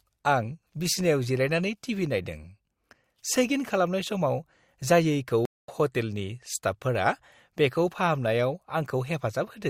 आं बिसिनायाव जिरायनानै टि.भि. नायदों। चेक-इन खालामनाय समाव जायैखौ ह'टेलनि स्टाफफोरा बेखौ फाहामनायाव आंखौ हेफाजाब होदों।